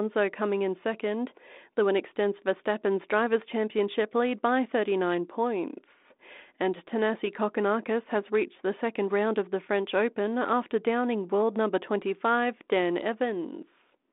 Alonso coming in second. The win extends Verstappen's Drivers' Championship lead by 39 points. And Thanasi Kokkinakis has reached the second round of the French Open after downing world number 25, Dan Evans.